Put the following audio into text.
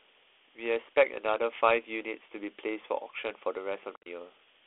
we expect another five units to be placed for auction for the rest of the year